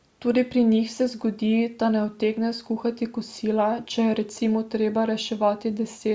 Tudi pri njih se zgodi, da ne utegne skuhati kosila, če je recimo treba reševati deset